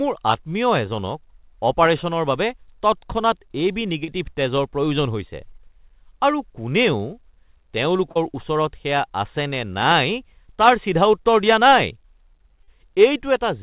মোৰ আত্মীয় এজনক অপাৰেশ্যনৰ বাবে তৎক্ষণাত এবি নিগেটিভ তেজৰ প্ৰয়োজন হৈছে আৰু কোনেও তেওঁলোকৰ ওচৰত সেয়া আছেনে নাই তাৰ চিধা উত্তৰ দিয়া নাই। এইটো এটা